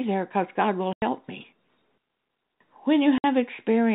there because God will help me. When you have experience